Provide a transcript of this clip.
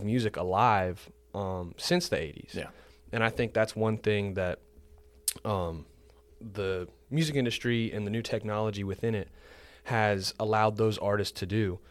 music alive um, since the 80s. Yeah. And I think that's one thing that um, the music industry and the new technology within it has allowed those artists to do